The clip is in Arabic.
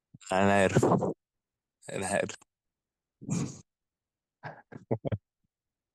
أنا عارف أنا عارف